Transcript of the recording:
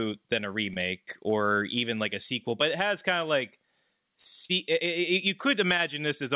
than a remake or even like a sequel, but it has kind of like see it, it, you could imagine this as